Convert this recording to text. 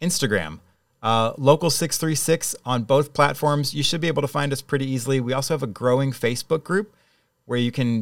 Instagram, uh, Local 636 on both platforms. You should be able to find us pretty easily. We also have a growing Facebook group where you can